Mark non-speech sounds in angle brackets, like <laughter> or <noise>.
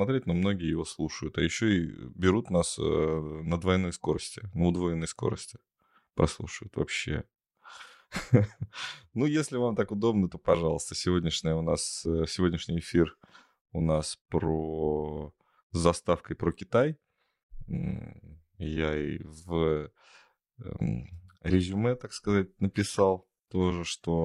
смотреть, но многие его слушают. А еще и берут нас э, на двойной скорости, на удвоенной скорости. Прослушивают вообще. <laughs> Ну, если вам так удобно, то, пожалуйста, сегодняшний у нас э, сегодняшний эфир у нас про с заставкой про Китай. Я и в эм, резюме, так сказать, написал тоже, что